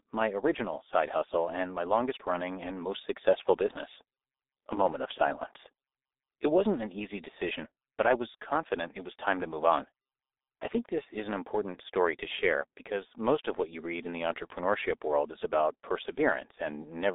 my original side hustle and my longest running and most successful business. A moment of silence. It wasn't an easy decision, but I was confident it was time to move on. I think this is an important story to share because most of what you read in the entrepreneurship world is about perseverance and never